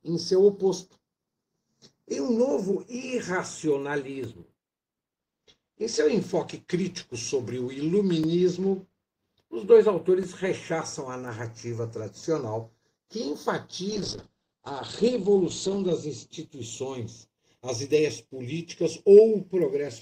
em seu oposto, em um novo irracionalismo. Em seu enfoque crítico sobre o iluminismo, os dois autores rechaçam a narrativa tradicional que enfatiza a revolução das instituições, as ideias políticas ou o progresso